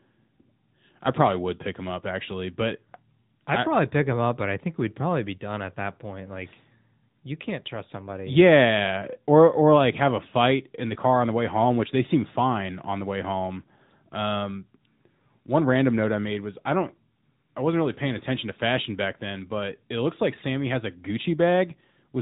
I probably would pick him up actually, but I'd I, probably pick him up, but I think we'd probably be done at that point. Like you can't trust somebody. Yeah, or or like have a fight in the car on the way home, which they seem fine on the way home. Um, one random note I made was I don't, I wasn't really paying attention to fashion back then, but it looks like Sammy has a Gucci bag. Was